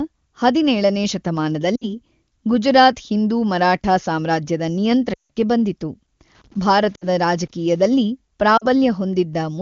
ಹದಿನೇಳನೇ ಶತಮಾನದಲ್ಲಿ, ಗುಜರಾತ್ ಹಿಂದೂ ಮರಾಠಾ ಸಾಮ್ರಾಜ್ಯದ ನಿಯಂತ್ರಣಕ್ಕೆ ಬಂದಿತು, ಭಾರತದ ರಾಜಕೀಯದಲ್ಲಿ ಪ್ರಾಬಲ್ಯ ಹೊಂದಿದ್ದ